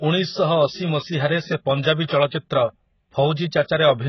ଉଣେଇଶଶହଅଶି ମସିହାରେ ସେ ପଞ୍ଜାବୀ ଚଳଚ୍ଚିତ୍ର 'ଫୌଜୀ ଚାଚା'ରେ